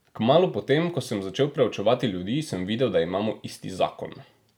Kmalu po tem, ko sem začel preučevati ljudi, sem videl, da imamo isti zakon.